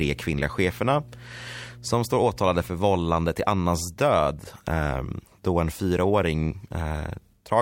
tre kvinnliga cheferna som står åtalade för vållande till annans död eh, då en fyraåring